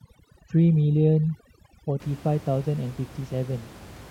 three million forty five thousand and fifty seven